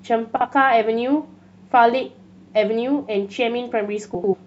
Chempaka Avenue Farleigh Avenue and Jiemin Primary School